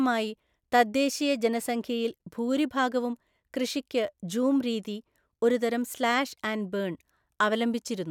തദ്ദേശീയ ജനസംഖ്യയിൽ ഭൂരിഭാഗവും കൃഷിക്ക് ജൂം രീതി (ഒരു തരം സ്ലാഷ് ആൻഡ് ബേൺ) അവലംബിച്ചിരുന്നു.